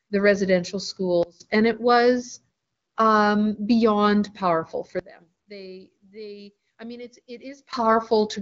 the residential schools, and it was um, beyond powerful for them. They, they, I mean, it's it is powerful to